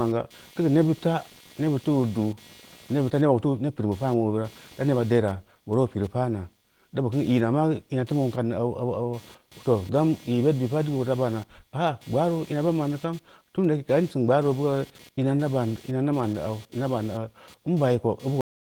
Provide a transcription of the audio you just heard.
ma’nga teu keu nebbid ta nebbid teu oo duu, nebbid fa, neb pireu ba pa’n oo bira, da neb bira deera nureu pireu paana, deu kan ī’ na maagu in a teu ma’n kin neu au, au au, foo daa ī’ bad bui pad geu boo ra bana aa gbaaro ina baa ma’nneu kam funda n sin gbaaro geu ina n teu ma’n neu au, ina n teu ma’n neu au, na ban ao, n baī ko ba